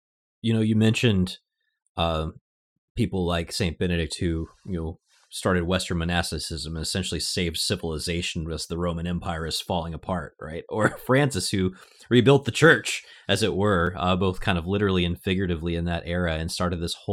You know, you mentioned uh, people like Saint Benedict who you know started Western monasticism and essentially saved civilization as the Roman Empire is falling apart, right? Or Francis, who rebuilt the church, as it were, uh, both kind of literally and figuratively in that era, and started this